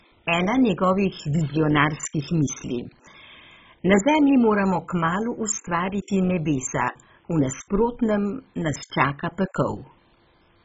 Ena njegovih vizionarskih misli: "Na Zemlji moramo kmalu ustvariti nebesa, v nasprotnem nas čaka pekel.